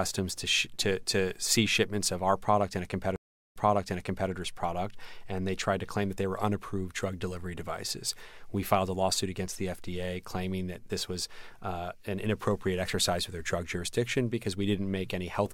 Customs to, sh- to, to see shipments of our product and a competitor's product, and they tried to claim that they were unapproved drug delivery devices. We filed a lawsuit against the FDA claiming that this was uh, an inappropriate exercise of their drug jurisdiction because we didn't make any health